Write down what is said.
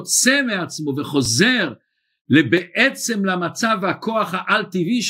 יוצא מעצמו וחוזר בעצם למצב והכוח העל טבעי